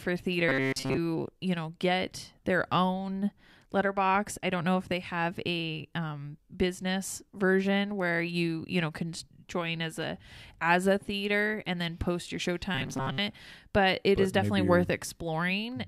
for theaters to you know get their own letterbox i don't know if they have a um, business version where you you know can join as a as a theater and then post your show times on it. But it but is definitely worth exploring.